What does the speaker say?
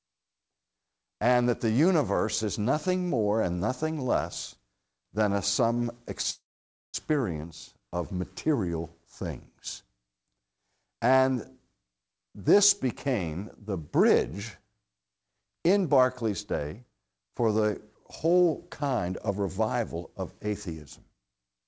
And that the universe is nothing more and nothing less than a sum experience of material things. And this became the bridge in Barclay's day for the whole kind of revival of atheism.